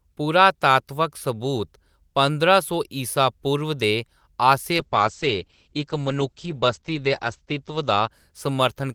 पुरातात्वक सबूत पंदरां सौ ईसा पूर्व दे आस्सै पास्सै इक मनुक्खी बस्ती दे अस्तित्व दा समर्थन